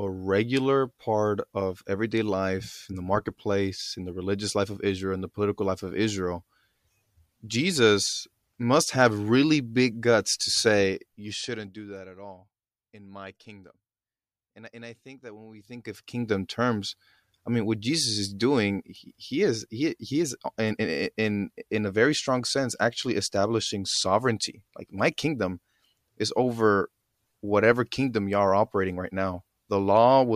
a regular part of everyday life in the marketplace, in the religious life of Israel, in the political life of Israel, Jesus must have really big guts to say you shouldn't do that at all in my kingdom and and I think that when we think of kingdom terms, I mean, what Jesus is doing, he, he is he he is uh, in, in in in a very strong sense actually establishing sovereignty. Like my kingdom is over whatever kingdom y'all are operating right now. The law was